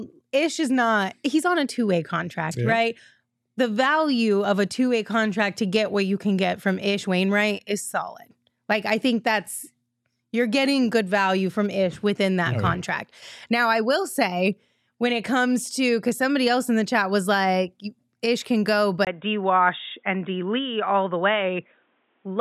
Ish is not he's on a two way contract, yeah. right? The value of a two way contract to get what you can get from Ish Wainwright is solid. Like I think that's you're getting good value from Ish within that oh, contract. Yeah. Now I will say when it comes to because somebody else in the chat was like, Ish can go, but D Wash and D Lee all the way.